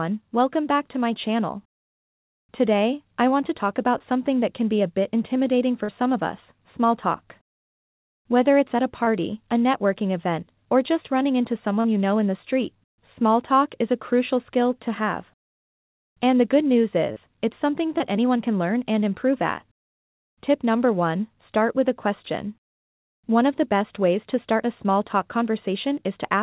welcome back to my channel. Today, I want to talk about something that can be a bit intimidating for some of us small talk. Whether it's at a party, a networking event, or just running into someone you know in the street, small talk is a crucial skill to have. And the good news is, it's something that anyone can learn and improve at. Tip number one start with a question. One of the best ways to start a small talk conversation is to